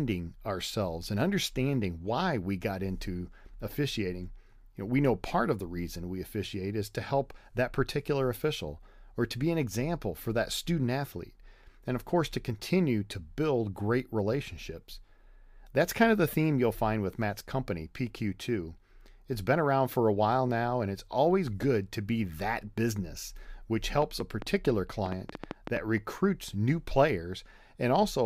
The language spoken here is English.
ourselves and understanding why we got into officiating. You know, we know part of the reason we officiate is to help that particular official or to be an example for that student athlete. And of course, to continue to build great relationships. That's kind of the theme you'll find with Matt's company, PQ2. It's been around for a while now, and it's always good to be that business, which helps a particular client that recruits new players and also